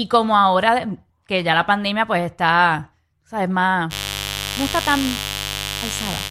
Y como ahora que ya la pandemia pues está, sabes, más, no está tan alzada,